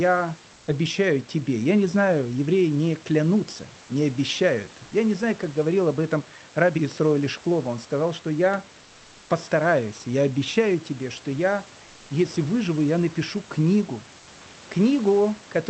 я обещаю тебе. Я не знаю, евреи не клянутся, не обещают. Я не знаю, как говорил об этом Раби Исрой Лешклова. Он сказал, что я постараюсь, я обещаю тебе, что я, если выживу, я напишу книгу. Книгу, которая